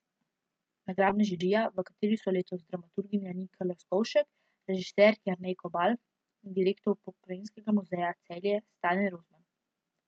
Nagrade strokovna žirija, v kateri so letos dramaturginja Nika Leskovšek, režiser Jernej Kobal in direktor Pokrajinskega muzeja Celje Stane Rozman.